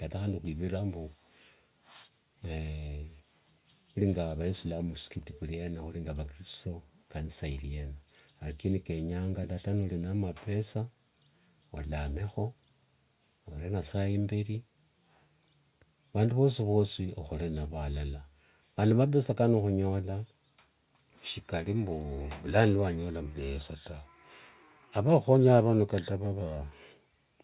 Kata handi khwivirira mbu msikiti kuliena, khuninga vakristo, ikanisa iliena. lakini kenyanga ata nolina mapesa, olamekho, ore nasaye imberi. Vandu vosivosi okholere navo alala. Handi mabesa kano khunyola shikali mbu luwanyola mapesa tawe. Avakhukhonya vano kata vavaa.